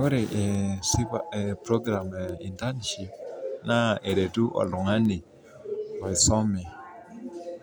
Ore sifa program ee intaniship naa eretu oltungani oisume